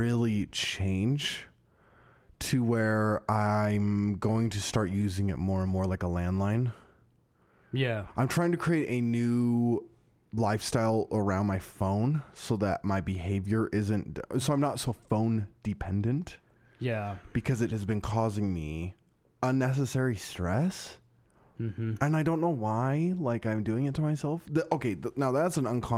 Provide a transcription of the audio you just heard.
really change to where I'm going to start using it more and more like a landline. Yeah. I'm trying to create a new lifestyle around my phone so that my behavior isn't so I'm not so phone dependent. Yeah. Because it has been causing me unnecessary stress. Mm-hmm. And I don't know why, like, I'm doing it to myself. The, okay, now that's an unconscious